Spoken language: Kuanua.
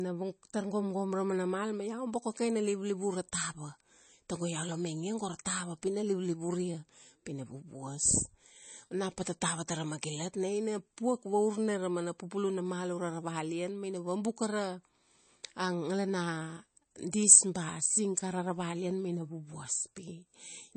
vung, na tar gomgom ra mana mal, ma iau boko ke ina livlivur ra tava. Tago iau la mainge go ra tava pi na livlivuria. Pina vuvuas, ona pata tava tara makilalat, na ina puak vaur na ra mana pupulu na tava ura ra valian, ma ina vabuka ra ngalana dis ba sink ara ra valian ma ina vuvuas pi,